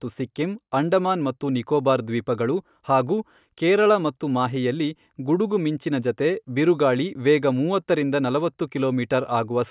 ಸಿಕ್ಕಿಂ, ಅಂಡಮಾನ್ ಮತ್ತು ನಿಕೋಬಾರ್ ದ್ವೀಪಗಳು ಹಾಗೂ ಕೇರಳ ಮತ್ತು ಮಾಹೆಯಲ್ಲಿ ಗುಡುಗು ಮಿಂಚಿನ ಜತೆ ಬಿರುಗಾಳಿ ವೇಗ ಮೂವತ್ತರಿಂದ ನಲವತ್ತು ಕಿಲೋಮೀಟರ್ ಆಗುವ